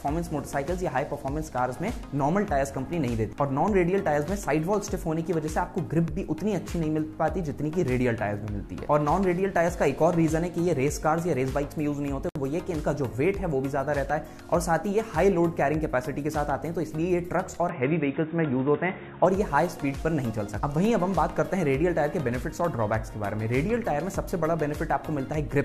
performance motorcycles या high performance cars में normal tyres company नहीं देती और नॉन रेडियल टायर्स में साइड वॉल स्टिफ होने की वजह से आपको ग्रिप भी उतनी अच्छी नहीं मिल पाती जितनी की रेडियल टायर्स में मिलती है और नॉन रेडियल टायर्स का एक और रीज़न है कि ये रेस कार्स या रेस बाइक्स में यूज़ नहीं होते वो ये कि इनका जो वेट है वो भी ज़्यादा रहता है और साथ ही ये हाई लोड कैरिंग कैपेसिटी के साथ आते हैं तो इसलिए ये ट्रक्स और हैवी व्हीकल्स में यूज़ होते हैं और ये हाई स्पीड पर नहीं चल सकते अब वहीं अब हम बात करते हैं रेडियल टायर टायर के बेनिफिट्स और ड्रॉबैक्स के बारे में रेडियल टायर में सबसे बड़ा बेनिफिट आपको मिलता है ग्रिप